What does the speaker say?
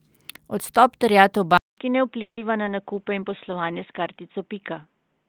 Odstop terjatev banki ne vpliva na nakupe in poslovanje s kartico Pika.